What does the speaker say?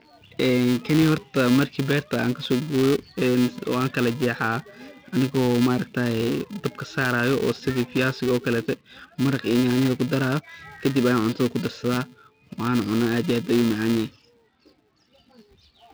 een kaney horta marki berta an kaaso goyo een wan kala jexaa anigo oo ma aragtaye dabka saarayo oo sidi fiyasiga oo kalete maraqa iyo nyaanyada kudarayo kadib ayan cuntada kudarsada wana cunaa aad iyo aad ayu umacaan yahay